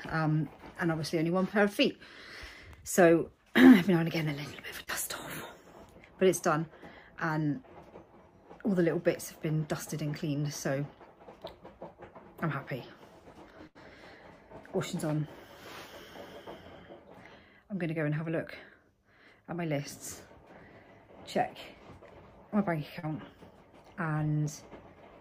um, and obviously only one pair of feet. So every now and again, a little bit of a dust off but it's done and all the little bits have been dusted and cleaned so I'm happy. Washings on. I'm going to go and have a look at my lists, check my bank account and